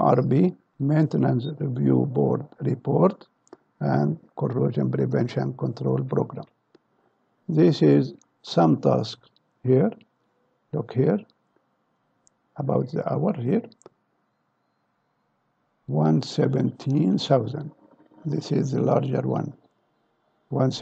MRB maintenance review board report, and corrosion prevention control program. This is some task here. Look here, about the hour here. 117,000. This is the larger one.